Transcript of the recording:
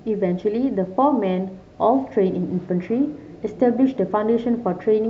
eventually the four men all trained in infantry established the foundation for training